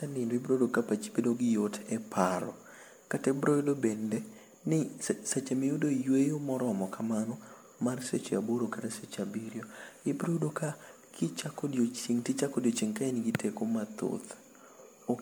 senindo to ibiro yudo ka pachi bedo gi yot e paro kata i biro yudo bende seche ma i yudo yueyo ma oromo kamano bang seche aboro kata seche abiriyo i biro yudo ka ichako odichieng to i chako odichieng ka in gi teko ma thoth ok